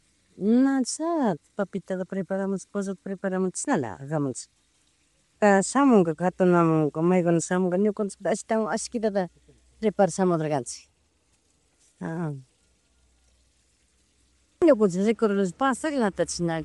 Na chashnala papitata preparamush, pollota preparamush chishnala ramunchik, shamunka katunamun maykunka shamunka ñukanchikta ashitawan, ashitakitata preparash shamudur kanchik. Ñukanchik rikudor pashaklata chashna